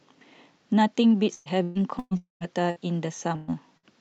nothing beats having Coins Prata in the summer